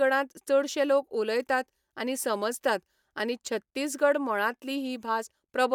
चडशें लोक उलयतात आनी समजतात आनी छत्तीसगढ मळांतली ही भास प्रबल